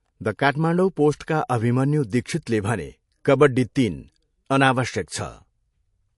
The Kathmandu पोस्टका अभिमन्यु दीक्षितले भने, कबड्डी तिन अनावश्यक छ।